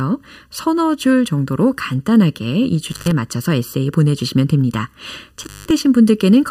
서너 줄 정도로 간단하게 이 주제에 맞춰서 에세이 보내주시면 됩니다. 채택되신 분들께는